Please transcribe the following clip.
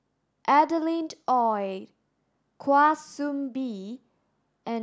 Adeline Ooi Kwa Soon Bee and